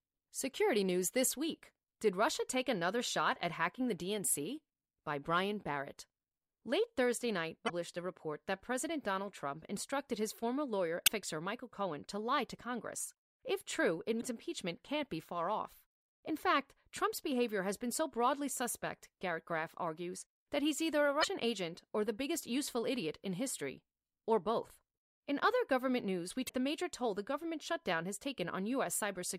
Security news this week Did Russia take another shot at hacking the DNC? by Brian Barrett. Late Thursday night, published a report that President Donald Trump instructed his former lawyer fixer Michael Cohen to lie to Congress. If true, it means impeachment can't be far off. In fact, Trump's behavior has been so broadly suspect, Garrett Graff argues, that he's either a Russian agent or the biggest useful idiot in history, or both. In other government news, we at the major toll the government shutdown has taken on U.S. cybersecurity.